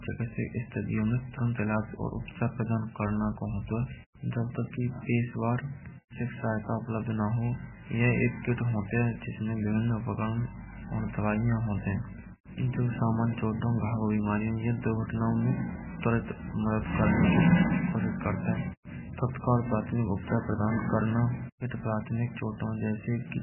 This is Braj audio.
से कैसे स्थितियों में तुरन्त इलाज और उपचार प्रदान करना को जब तक कि पेशवार्षिक सहायता उपलब्ध न हो यह एक किट होते हैं। जिसमें विभिन्न पकड़ाइ होते हैं। जो सामान छोड़ दूंगा वह बीमारी नहीं है, दुर्घटनाओं में तुरन्त मदद करने की कोशिश करता है। तत्काल प्राथमिक उपचार प्रदान करना प्राथमिक चोटों जैसे